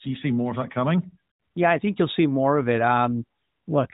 Do you see more of that coming? Yeah, I think you'll see more of it. Um, look,